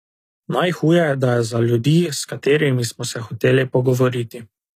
Najhuje da je za ljudi, s katerimi smo se hoteli pogovoriti.